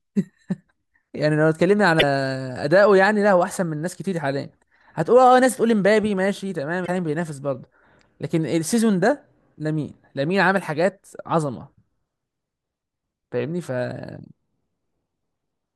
يعني لو اتكلمنا على اداؤه يعني لا هو احسن من ناس كتير حاليا هتقول اه ناس تقول امبابي ماشي تمام حاليا بينافس برضه لكن السيزون ده لامين لامين عامل حاجات عظمه فاهمني ف